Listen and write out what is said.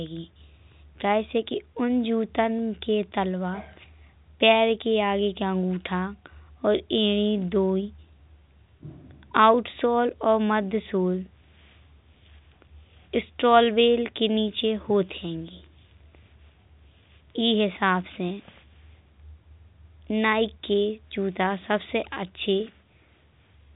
हैंगी। कैसे के उन जूतन के तलवा पैर के आगे के अंगुठा। और एड़ी दोई और आउटसोल और मधयासोल स्टॉलवेल के नीचे होत हैंगे। ई हिसाब से नाइके के जूता सबसे अच्छे होत